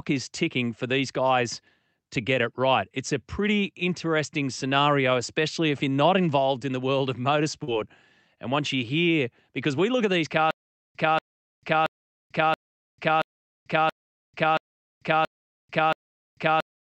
is ticking for these guys to get it right. It's a pretty interesting scenario, especially if you're not involved in the world of motorsport. And once you hear, because we look at these cars